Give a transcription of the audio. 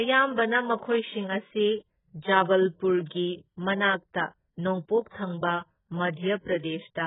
ꯑꯌꯥꯝꯕꯅ ꯃꯈꯣꯏꯁꯤꯡ ꯑꯁꯤ ꯖꯕꯜꯄꯨꯔꯒꯤ ꯃꯅꯥꯛꯇ ꯅꯣꯡꯄꯣꯛ ꯊꯪꯕ ꯃꯙ꯭ꯌ ꯄ꯭ꯔꯗꯦꯁꯇ